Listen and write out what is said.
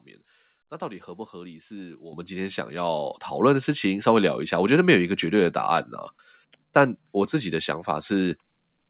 面，那到底合不合理？是我们今天想要讨论的事情，稍微聊一下。我觉得没有一个绝对的答案呢。但我自己的想法是，